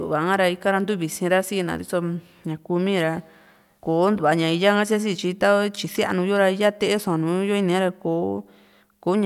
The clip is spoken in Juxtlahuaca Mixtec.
yu´va ha´ra ika´ra ntuvisira sii ná riso ñaku mii ra kò´o ntuá ña íya ka síasi tyi ta tyi síanuu yora íyaate só´a nùù ine ra kò´o kò´o